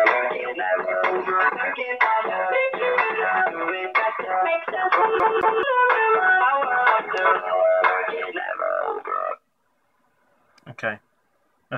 Okay, that's